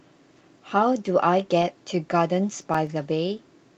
how do I get to Gardens by the Bay